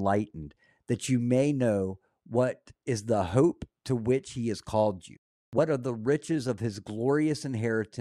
enlightened that you may know what is the hope to which he has called you. What are the riches of his glorious inheritance